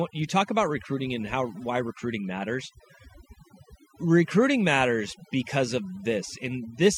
want, you talk about recruiting and how why recruiting matters. Recruiting matters because of this. And this